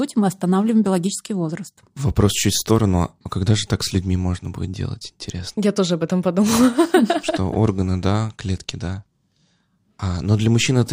сути, мы останавливаем биологический возраст. Вопрос чуть в сторону. А когда же так с людьми можно будет делать, интересно? Я тоже об этом подумала. Что органы, да, клетки, да. А, но для мужчин это